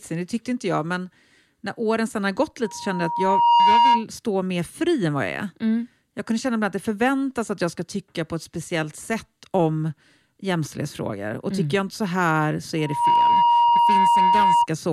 fitsen. Det tyckte inte jag, men när åren sedan har gått lite så kände jag att jag, jag vill stå mer fri än vad jag är. Mm. Jag kunde känna att det förväntas att jag ska tycka på ett speciellt sätt om jämställdhetsfrågor. Och tycker mm. jag inte så här så är det fel. Det finns en ganska